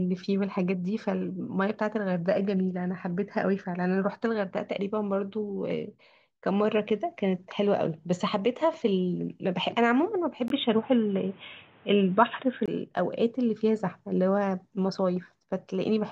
اللي فيه والحاجات دي فالمية بتاعت الغردقة جميلة أنا حبيتها قوي فعلا أنا روحت الغردقة تقريبا برضو آه، كم مرة كده كانت حلوة قوي بس حبيتها في ال... ما بح... أنا عموما ما بحبش أروح ال... البحر في الأوقات اللي فيها زحمة اللي هو مصايف فتلاقيني بحب